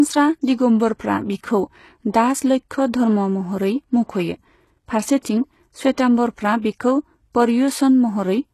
दिगम्बरफ्रा बिखौ दास लक्ष्य धर्म महरै मुंख'यो, फारसेथिं श्वेताम्बरफ्रा बिखौ पर्युषण महरै